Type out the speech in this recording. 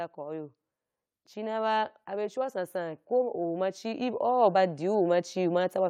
tsakan yu. Chi-na ba abe chu wasan san, ku uma chi, au ba diu ua chì, uma tsabu